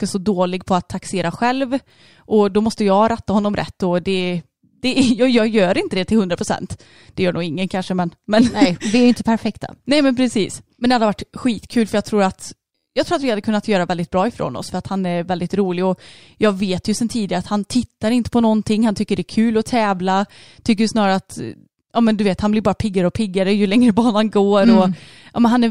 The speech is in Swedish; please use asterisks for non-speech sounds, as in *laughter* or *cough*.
så dålig på att taxera själv och då måste jag ratta honom rätt och det det är, jag, jag, gör inte det till 100 procent. Det gör nog ingen kanske men, men... Nej, vi är ju inte perfekta. *laughs* Nej men precis. Men det hade varit skitkul för jag tror att jag tror att vi hade kunnat göra väldigt bra ifrån oss för att han är väldigt rolig och jag vet ju sedan tidigare att han tittar inte på någonting. Han tycker det är kul att tävla. Tycker snarare att ja men du vet han blir bara piggare och piggare ju längre banan går mm. och ja, men han är